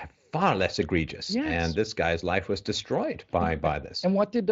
far less egregious, yes. and this guy's life was destroyed by by this. And what did